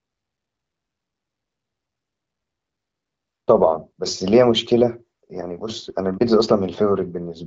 طبعا بس ليها مشكله يعني بص انا البيتزا اصلا من الفيفوريت بالنسبه